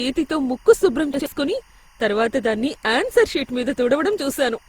చేతితో ముక్కు శుభ్రం చేస్కొని, తర్వాత దాన్ని ఆన్సర్ షీట్ మీద తుడవడం చూశాను.